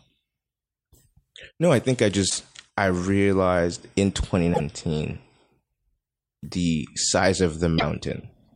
no, I think I just I realized in 2019 the size of the mountain